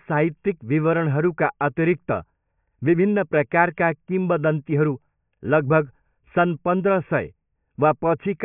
साहित्यिक विवरणहरूका अतिरिक्त, विभिन्न प्रकारका किम्वदन्तीहरू लगभग सन् पन्द्र सय वा पछिका